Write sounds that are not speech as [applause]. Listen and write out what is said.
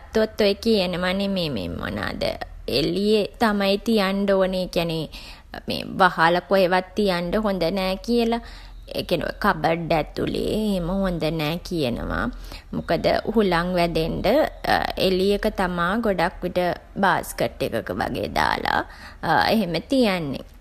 ගත්තොත් ඔය කියනවා නේ [hesitation] එළියේ තමයි තියන්ඩ ඕනෙ. ඒ කියන්නේ [hesitation] මේ වහලා කොහෙවත් තියන්ඩ හොඳ නෑ කියලා. ඒ කියන්නේ ඔය කබඩ් ඇතුලේ එහෙම හොඳ නෑ කියනවා. මොකද හුළං වැදෙන්ඩ [hesitation] එළියක තමා ගොඩක් විට බාස්කට් එකක දාල එහෙම තියන්නේ.